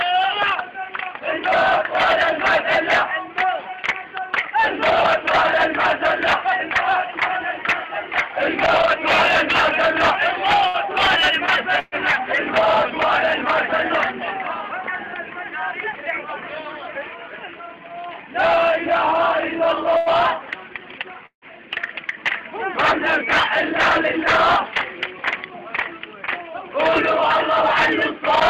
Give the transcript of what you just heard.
لا إله إلا الله ما نرجع إلا لله قولوا الله وعلي الصلاة